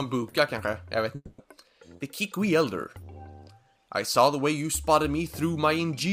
man buka kanske? Jag vet The Kikui Elder. I saw the way you spotted me through my ingenious